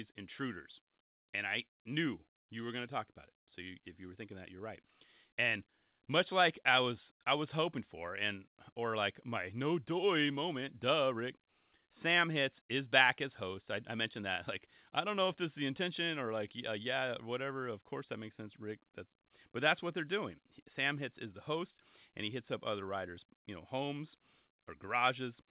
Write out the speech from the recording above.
Intruders, and I knew you were going to talk about it. So you, if you were thinking that, you're right. And much like I was I was hoping for and or like my no doy moment, duh, Rick. Sam Hitz is back as host. I, I, mentioned that. Like, I don't know if this is the intention or like, uh, yeah, whatever. Of course, that makes sense, Rick. That's, but that's what they're doing. Sam Hitz is the host, and he hits up other riders, you know, homes or garages.